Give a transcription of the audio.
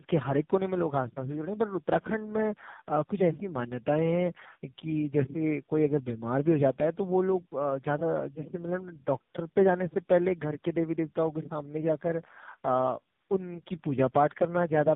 के हर एक कोने में लोग आस्था से जुड़े हैं पर उत्तराखंड में अ, कुछ ऐसी मान्यताएं हैं कि जैसे कोई अगर बीमार भी हो जाता है तो वो लोग अ, ज्यादा जैसे मतलब डॉक्टर पे जाने से पहले घर के देवी देवताओं के सामने जाकर अ, उनकी पूजा पाठ करना ज्यादा